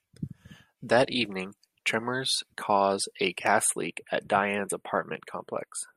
That evening, tremors cause a gas leak at Diane's apartment complex.